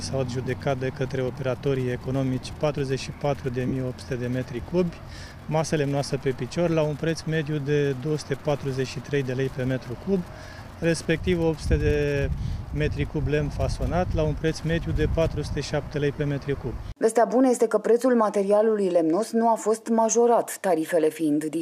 s-au adjudecat de către operatorii economici 44.800 de metri cubi, masă lemnoasă pe picior, la un preț mediu de 243 de lei pe metru cub, respectiv 800 de metri cub lemn fasonat la un preț mediu de 407 lei pe metri cub. Vestea bună este că prețul materialului lemnos nu a fost majorat, tarifele fiind